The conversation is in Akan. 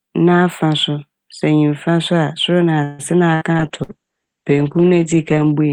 n'afa so sɛ nyimfa so a sor na ase na aka ato bankum na edzii kan bui